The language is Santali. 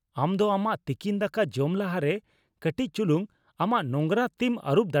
! ᱟᱢ ᱫᱚ ᱟᱢᱟᱜ ᱛᱤᱠᱤᱱ ᱫᱟᱠᱟ ᱡᱚᱢ ᱞᱟᱦᱟᱨᱮ ᱠᱟᱹᱴᱤᱡ ᱪᱩᱞᱩᱝ ᱟᱢᱟᱜ ᱱᱳᱝᱨᱟ ᱛᱤᱢ ᱟᱹᱨᱩᱵ